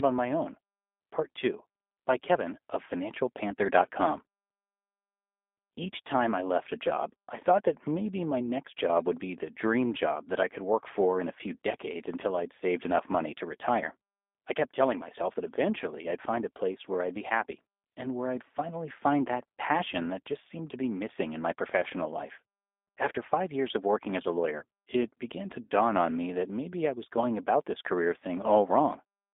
on my own. Part 2 by Kevin of financialpanther.com. Each time I left a job, I thought that maybe my next job would be the dream job that I could work for in a few decades until I'd saved enough money to retire. I kept telling myself that eventually I'd find a place where I'd be happy and where I'd finally find that passion that just seemed to be missing in my professional life. After five years of working as a lawyer, it began to dawn on me that maybe I was going about this career thing all wrong.